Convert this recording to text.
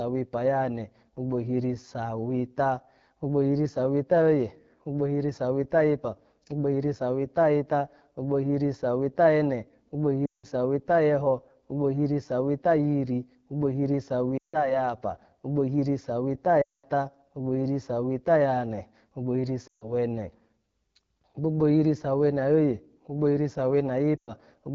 sawepa ayahane, gbogbo sa-aweta, gbogbo ihiri saweta ayooye, gbogbo ihiri saweta ayepa, gbogbo ihiri saweta ayeta, gbogbo ihiri saweta ayene, gbogbo ihiri saweta ayeho, gbogbo ihiri saweta ayihiri, gbogbo ihiri saweta ayahapa, gbogbo ihiri saweta ayahata, gbogbo ihiri saweta ayahane, gbogbo ihiri sawene, gbogbo ihiri sawene ayoye, gbogbo ihiri sawene ayepa, gbogbo